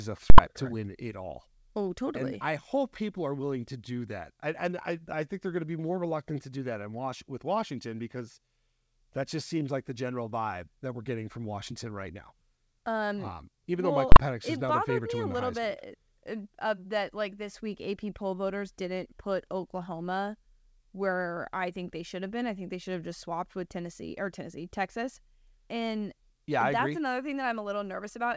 a threat to win it all. Oh, totally. And I hope people are willing to do that. I, and I, I think they're going to be more reluctant to do that in wash with Washington because that just seems like the general vibe that we're getting from Washington right now. Um, um even well, though Michael Penix is now the favorite to win a the little Heisman. bit uh, that like this week AP poll voters didn't put Oklahoma where I think they should have been. I think they should have just swapped with Tennessee or Tennessee, Texas. And yeah, that's another thing that I'm a little nervous about